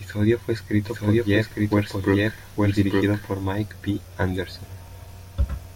episodio fue escrito por Jeff Westbrook y dirigido por Mike B. Anderson.